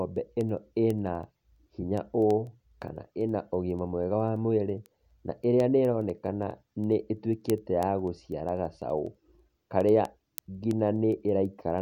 ng'ombe ĩno ina hinya ũũ, kana ĩna ũgima mwega wa mwĩrĩ na ĩrĩa ĩronekana nĩ ĩtuĩketa ya gũciara gacaũ, karĩa nĩ ngina ĩraikara